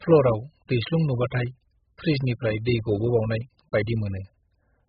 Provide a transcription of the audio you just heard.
प्ल'रआव दैस्लुं नुबाथाय फ्रिजनिफ्राय दै गबोबावनाय बायदि मोनो।